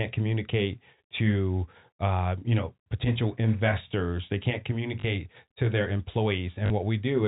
communicate to uh, you know potential investors. They can't communicate to their employees. And what we do